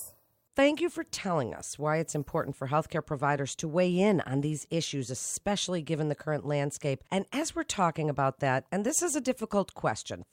Thank you for telling us why it's important for healthcare providers to weigh in on these issues, especially given the current landscape. And as we're talking about that, and this is a difficult question,